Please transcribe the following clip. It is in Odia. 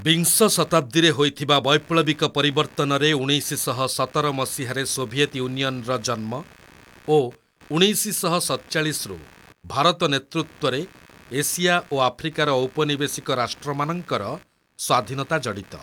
ବିଂଶ ଶତାବ୍ଦୀରେ ହୋଇଥିବା ବୈପ୍ଳବିକ ପରିବର୍ତ୍ତନରେ ଉଣେଇଶଶହସତର ମସିହାରେ ସୋଭିଏତ୍ ୟୁନିଅନ୍‍ର ଜନ୍ମ ଓ ଉଣେଇଶଶହସତଚାଳିଶ ରୁ ଭାରତ ନେତୃତ୍ବରେ ଏସିଆ ଓ ଆଫ୍ରିକାର ଔପନିବେଶିକ ରାଷ୍ଟ୍ରମାନଙ୍କର ସ୍ଵାଧୀନତା ଜଡ଼ିତ।